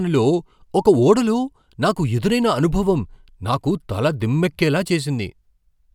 ఒక ఓడలో నాకు ఎదురైన అనుభవం నాకు తల దిమ్మెక్కేలా చేసింది!